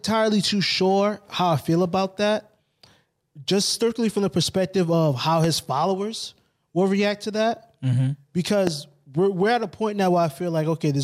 entirely too sure how I feel about that. Just strictly from the perspective of how his followers will react to that. Mm-hmm. Because we're, we're at a point now where I feel like, okay, there's